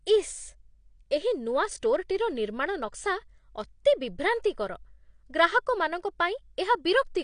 ଇସ୍, ଏହି ନୂଆ ଷ୍ଟୋର୍‌ଟିର ନିର୍ମାଣ ନକ୍ସା ଅତି ବିଭ୍ରାନ୍ତିକର। ଗ୍ରାହକମାନଙ୍କ ପାଇଁ ଏହା ବିରକ୍ତିକର।